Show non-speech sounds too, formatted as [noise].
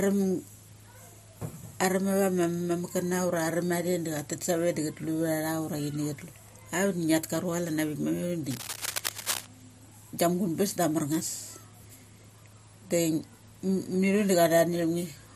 aram [noise] ava ma ma muk kana ura aram athe da chatet save da cha tlu vtha tha ura chini auk ngiat ka rucha chalan avik ding gia mugunbes da amar ngus. De ai mi thu da cha thand daram nge